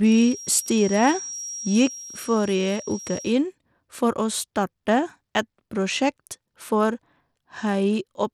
Bystyret gikk forrige uke inn for å starte et prosjekt for